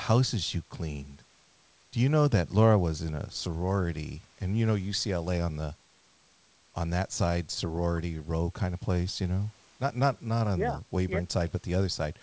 houses you cleaned. Do you know that Laura was in a sorority, and you know UCLA on the on that side sorority row kind of place, you know? Not not not on yeah. the Weyburn yeah. side, but the other side.